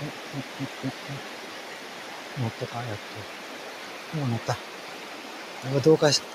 乗ったかやっと。もう乗った。あれはどうかし、